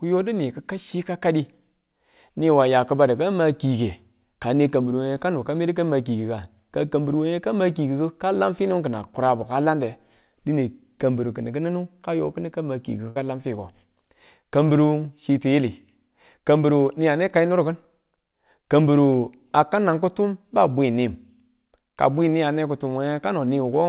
kiyo ni ka kau chi ka kadi, niwa a ya kibadu ka ma kiike kane kambiru we kano ka medu ka ma kiikinga? ka kambiru wenge kama kiiku ku ka lam finu kina kurabe ka lande dine kambiru kini kinimu kayo kinu kama kiikiku ka lam fiko kambiru chi tiyili kambiru ni a ne kai nir ki̱n kambiru a kau nan kitum ba bwinnim, ka bwini ane kitumwenge kano niwu ko